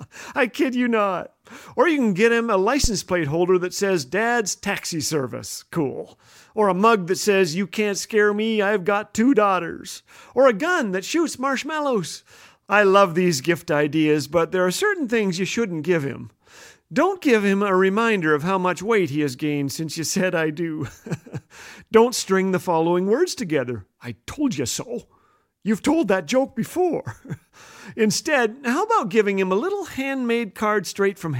I kid you not. Or you can get him a license plate holder that says Dad's Taxi Service. Cool. Or a mug that says You Can't Scare Me, I've Got Two Daughters. Or a gun that shoots marshmallows. I love these gift ideas, but there are certain things you shouldn't give him. Don't give him a reminder of how much weight he has gained since you said I do. Don't string the following words together. I told you so. You've told that joke before. Instead, how about giving him a little handmade card straight from